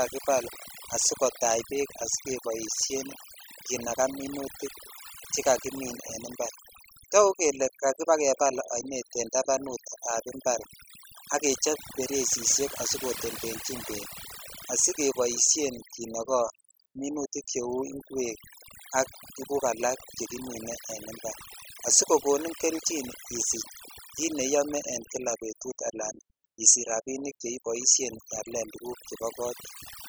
nekakibal asikotach beek asikeboishen kinakaa minutik chekakimin en impar toguk kelee kakibal oinet en tabanut ab impar ak kechob baresishek asikotetenyi beek asikeboishen kinogen minutik cheu ingwek ak tugk alak chekimike en impar asikokonin kelyin isich neiyome en kila betut ana isich rabinik chekiboishen ialen tuguk chebo kot